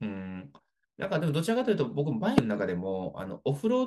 うん。なんか、でも、どちらかというと、僕、バの中でも、あの、オフロー